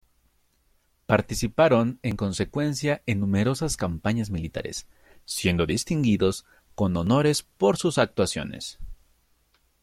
Participaron en consecuencia en numerosas campañas militares, siendo distinguidos con honores por sus actuaciones.